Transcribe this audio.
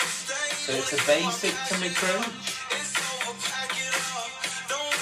So it's a basic tummy crunch.